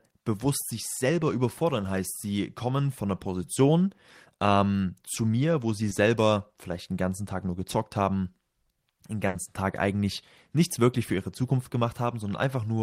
bewusst sich selber überfordern heißt, sie kommen von einer Position ähm, zu mir, wo sie selber vielleicht den ganzen Tag nur gezockt haben, den ganzen Tag eigentlich nichts wirklich für ihre Zukunft gemacht haben, sondern einfach nur